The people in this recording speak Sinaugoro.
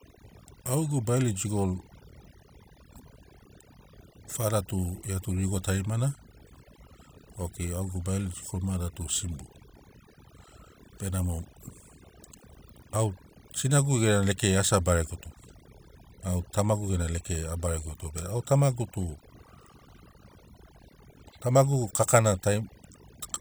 au ḡegu bailojikol fada tu ḡia tu riḡo tarimana okei au ḡegu bailojikol mada tu simbu benamo au sinagu ḡena lekeai asi a baregoto au tamagu ḡena lekeai a baregoto be au tamagu tu tamagu kakana tari